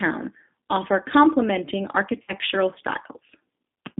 Towne offer complimenting architectural styles.